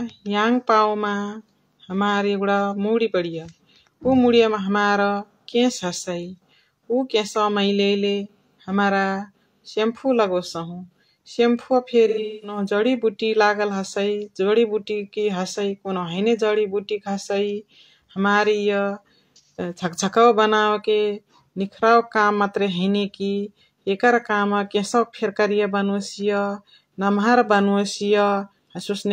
याङ पाउमाअ मुणी बणिया । उ मुणिय मा केश हसइ । उ केसवा मैलइले हमरा सेम्फु लगोसहु । सेम्फुवा फेरी कुनुहु जणिबुटी लागल हसइ जणिबुटिकी हसइ । कुनुहु हैने जणिबुटिकी हसइ । हमार इअ झकझकौवा बनवके निखराव के मतुरे काम हैने कि एकर काम केसवके फेरी कारीया बनोसिय । नमहर बनोसिय, हसे ओसने